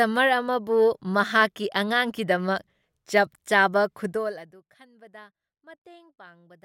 customer ꯑꯃꯕꯨ ꯃꯍꯥꯛꯒꯤ ꯑꯉꯥꯡꯒꯤꯗꯃꯛ ꯆꯞ ꯆꯥꯕ ꯈꯨꯗꯣꯜ ꯑꯗꯨ ꯈꯟꯕꯗ ꯃꯇꯦꯡ ꯄꯥꯡꯕꯗ